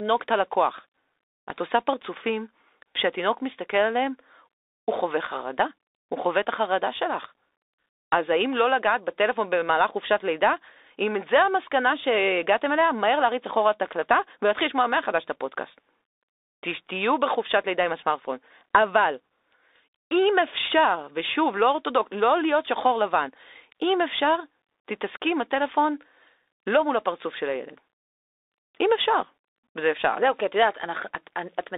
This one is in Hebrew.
את הלקוח. את עושה פרצופים כשהתינוק מסתכל עליהם, הוא חווה חרדה, הוא חווה את החרדה שלך. אז האם לא לגעת בטלפון במהלך חופשת לידה? אם זו המסקנה שהגעתם אליה, מהר להריץ אחורה את ההקלטה ולהתחיל לשמוע מהחדש את הפודקאסט. תהיו בחופשת לידה עם הסמארטפון. אבל אם אפשר, ושוב, לא אורתודוקס, לא להיות שחור לבן, אם אפשר, תתעסקי עם הטלפון לא מול הפרצוף של הילד. אם אפשר, זה אפשר. זהו, כי את יודעת, את, את,